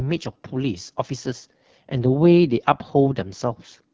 image of police officers and the way they uphold themselves